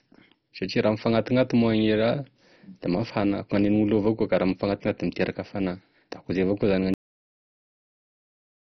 satria raha mifagnatognato moa gne raha da mafagna da akoa gnanin'olo io evakoa ka raha mifagnatognato da miteraka hafagnana, da koa izay avao koa zany gn'andreo